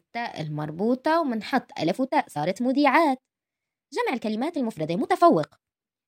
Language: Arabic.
التاء المربوطة ومنحط ألف وتاء صارت مذيعات جمع الكلمات المفردة متفوق